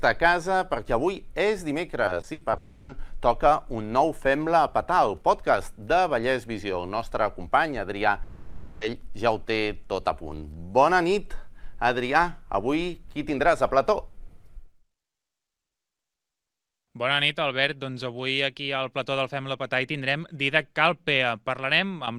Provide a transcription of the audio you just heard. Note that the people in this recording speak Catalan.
casa perquè avui és dimecres i, per toca un nou Fem-la a petar, el podcast de Vallès Visió. El nostre company, Adrià Rosell, ja ho té tot a punt. Bona nit, Adrià. Avui qui tindràs a plató? Bona nit, Albert. Doncs avui aquí al plató del Fem la Patà hi tindrem Didac Calpea. Parlarem amb